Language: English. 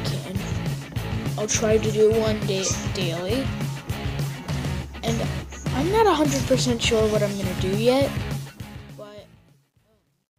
can. I'll try to do one day daily. And I'm not 100% sure what I'm going to do yet, but um,